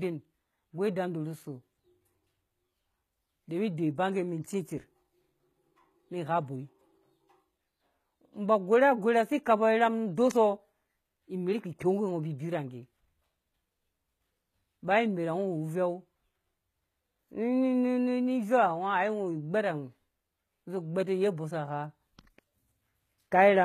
aden gɔi dandurusu don idoi ba ngge mɛn tsĩtser mɛn gha boi ngɔ ba gora si kaupo irham nu dosɔ imerh kpikpongge ngɔ bibirange baya imerh ngɔ wu uvɛu ni ni ni iveuha ai ngɔwu gbɛrawhĩ zu gbɛr nu yɛi bosa gha kau irham